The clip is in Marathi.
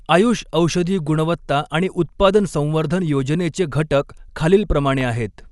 आयुष औषधी गुणवत्ता आणि उत्पादन संवर्धन योजनेचे घटक खालीलप्रमाणे आहेत